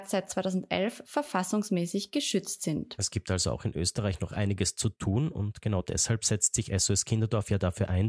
seit 2011 verfassungsmäßig geschützt sind. Es gibt also auch in Österreich noch einiges zu tun und genau deshalb setzt sich SOS Kinderdorf ja dafür ein,